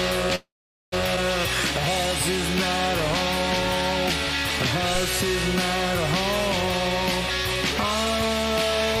yeah, a house is not a home, a house is not a home.